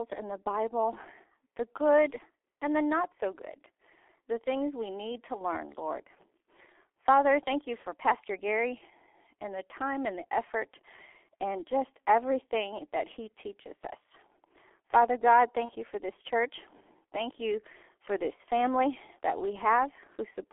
in the Bible, the good and the not so good, the things we need to learn, Lord. Father, thank you for Pastor Gary and the time and the effort and just everything that he teaches us. Father God, thank you for this church. Thank you for this family that we have who support